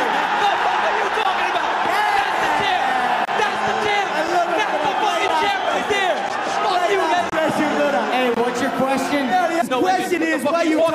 the fuck are you talking about? That's the champ. That's the champ. That's the fucking champ right there. Fuck you, Hey, what's your question? Yeah, the question is, why you talking,